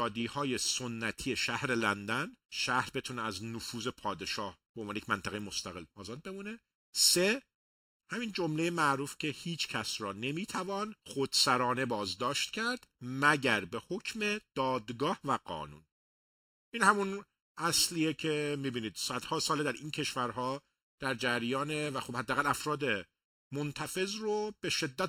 های سنتی شهر لندن شهر بتونه از نفوذ پادشاه به عنوان یک منطقه مستقل آزاد بمونه سه همین جمله معروف که هیچ کس را نمیتوان خودسرانه بازداشت کرد مگر به حکم دادگاه و قانون این همون اصلیه که میبینید صدها ساله در این کشورها در جریان و خب حداقل افراد منتفظ رو به شدت